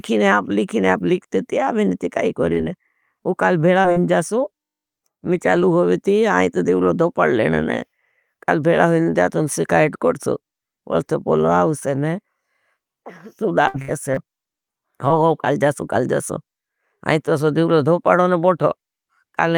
ने, आप लिखी ने, आप लिखते ती, आवेन जाए कोरें ने। वो काल भेला विन जासू, मैं चालू होगे ती, हाई तो दिलो धोपाड लेने ने।